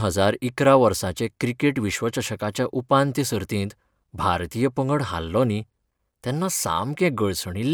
हजार इकरा वर्साचें क्रिकेट विश्वचषकाच्या उपांत्य सर्तींत भारतीय पंगड हारलो न्ही, तेन्ना सामकें गळसणिल्लें